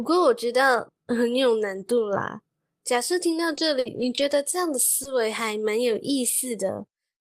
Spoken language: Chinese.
过我觉得很有难度啦。假设听到这里，你觉得这样的思维还蛮有意思的，